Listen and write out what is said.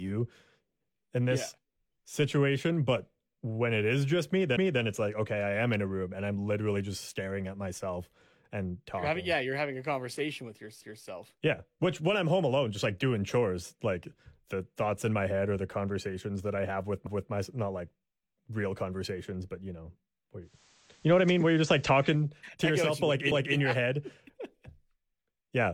you in this yeah. situation. But when it is just me, then it's like okay, I am in a room and I'm literally just staring at myself and talking. You're having, yeah, you're having a conversation with yourself. Yeah, which when I'm home alone, just like doing chores, like the thoughts in my head or the conversations that I have with myself, not like real conversations, but you know, where you know what I mean? Where you're just like talking to yourself, but like in your head. Yeah,